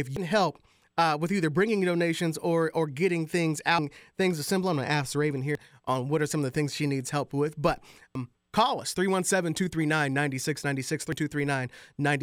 help uh, with either bringing donations or or getting things out getting things assembled. I'm going to ask Raeven here on what are some of the things she needs help with. But um, call us 317 239 9696 239